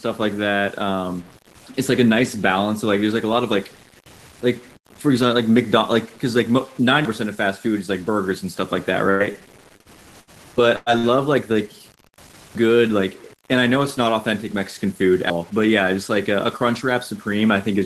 stuff like that. Um, it's like a nice balance. So like there's like a lot of like like for example like McDonald like because like mo 95% of fast food is like burgers and stuff like that, right? But I love like like good like and I know it's not authentic Mexican food at all, but yeah, just like a, a Crunchwrap Supreme, I think is